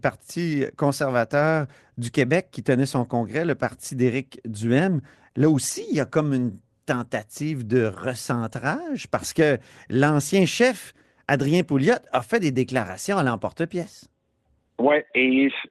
Parti conservateur du Québec qui tenait son congrès, le parti d'Éric Duhem. Là aussi, il y a comme une tentative de recentrage parce que l'ancien chef, Adrien Pouliot, a fait des déclarations à l'emporte-pièce. Oui, et